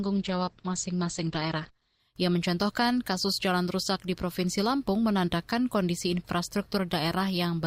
tanggung jawab masing-masing daerah. Ia mencontohkan kasus jalan rusak di Provinsi Lampung menandakan kondisi infrastruktur daerah yang